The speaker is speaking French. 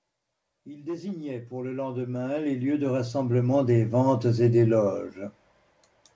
Il désignait, pour le lendemain, les lieux de rassemblement des Ventes et des Loges.